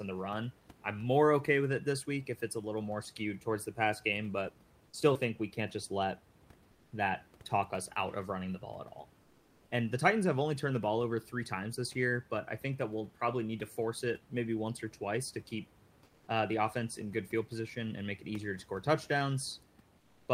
and the run, I'm more okay with it this week if it's a little more skewed towards the pass game, but still think we can't just let that talk us out of running the ball at all. And the Titans have only turned the ball over three times this year, but I think that we'll probably need to force it maybe once or twice to keep uh, the offense in good field position and make it easier to score touchdowns.